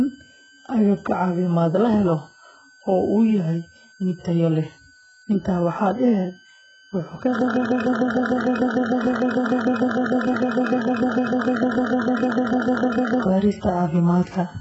agabka caafimaad la helo oo uu yahay mid tayo leh. Intaa waxaa dheer, wuxuu ka cilmi-baarista caafimaadka,